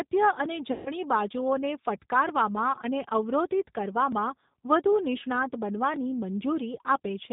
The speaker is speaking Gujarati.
મધ્ય અને જમણી બાજુઓને ફટકારવામાં અને અવરોધિત કરવામાં વધુ નિષ્ણાંત બનવાની મંજૂરી આપે છે.